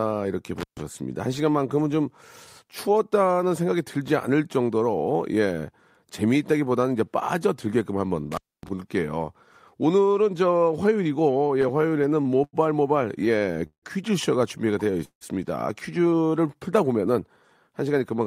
이렇게 보내주셨습니다. 한 시간만큼은 좀 추웠다는 생각이 들지 않을 정도로 예 재미있다기보다는 이제 빠져들게끔 한번 볼게요. 오늘은 저 화요일이고 예, 화요일에는 모발 모발 예, 퀴즈쇼가 준비가 되어 있습니다. 퀴즈를 풀다 보면은 한 시간이 금방